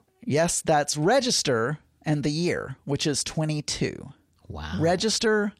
Yes, that's register and the year, which is 22. Wow. Register